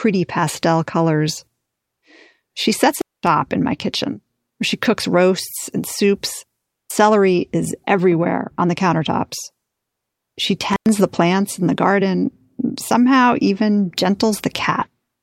pretty pastel colors. She sets shop in my kitchen, where she cooks roasts and soups. Celery is everywhere on the countertops. She tends the plants in the garden, somehow even gentles the cat